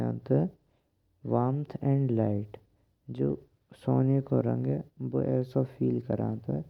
जानतुए है warmth and light जो सोने को रंग है वो ऐसो फील करन्तेये